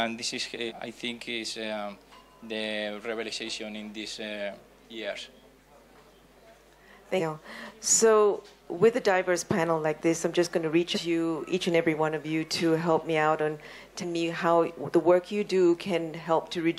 and this is, uh, I think, is the revelation in these years. Thank Daniel. So with a diverse panel like this, I'm just going to reach to you, each and every one of you, to help me out on telling me how the work you do can help to